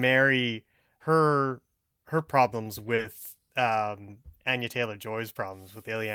marry her her problems with um anya taylor joy's problems with Illyana's